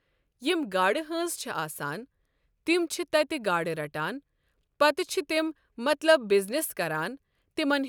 یم گاڈٕ ہٲنٛز چھ آسان تِم چھِ تتہ گاڑٕ رَٹان پتہٕ چھ تم مطلب بزنٮ۪س کران تمن